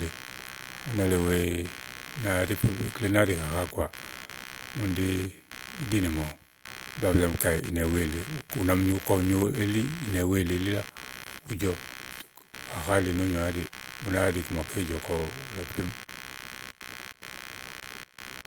èle, ɔnɔ le wèe náa ɖi fu úni ulikile ná ɖi hahá kɔàà únií ɖi iɖìnè ùŋò bàa ùnà mi kèà ìnɛ̀ wèe le ù nàmi nyo, kɔ ú nyo elí, ìnɛ wèe lèe elí lá ùú jɔ hàhá le wèe nó nyoà áɖìì ù nàáa ɖi iku maké jɔ̀ kɔ mò lɔ plémú.